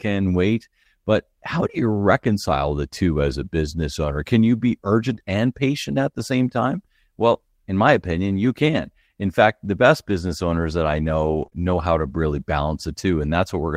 can wait. But how do you reconcile the two as a business owner? Can you be urgent and patient at the same time? Well, in my opinion, you can. In fact, the best business owners that I know know how to really balance the two, and that's what we're going